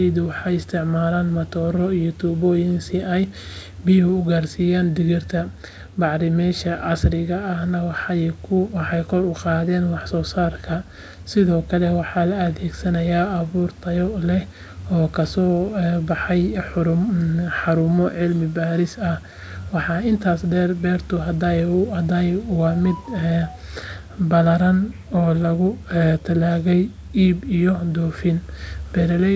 waxay isticmaalaan matooro iyo tuubooyin si ay biyaha u gaarsiiyaan digirta, bacrimiyeyaasha casriga ahna waxay kor u qaadeen wax-soosaarka. Sidoo kale, waxaa la adeegsadaa abuur tayo sare leh oo kasoo baxay xarumo cilmi-baaris ah. Waxaa intaa dheer, beertu hadda waa mid ballaaran oo loogu talagalay iib iyo dhoofin. Beeralayda